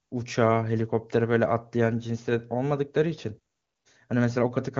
uçağa, helikoptere böyle atlayan cinsler olmadıkları için Hani mesela o katı